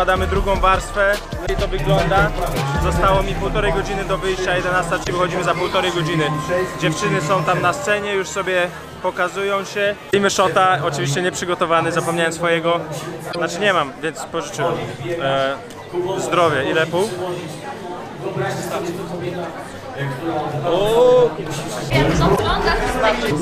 nakładamy drugą warstwę, lepiej to wygląda. Zostało mi półtorej godziny do wyjścia, 11.30, wychodzimy za półtorej godziny. Dziewczyny są tam na scenie, już sobie pokazują się. Walimy szota, oczywiście nieprzygotowany, zapomniałem swojego. Znaczy nie mam, więc pożyczyłem. E, zdrowie, ile pół? O!